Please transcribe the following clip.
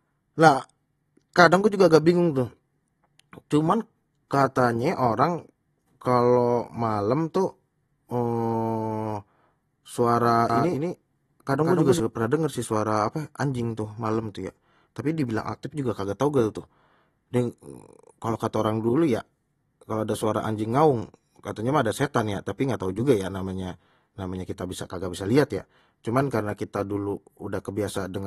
Lah kadang gue juga gak bingung tuh, cuman katanye orang kalau malem tuh suara ini kadang gue juga suka pernah denger sih suara apa anjing tuh malam ya tapi di bilang aktif juga kagak tau ga tuh, yang kalau kata orang dulu ya kalau ada suara anjing ngaung katanya mah ada setan ya tapi nggak tahu juga ya namanya namanya kita bisa kagak bisa lihat ya, cuman karena kita dulu udah kebiasaan dengar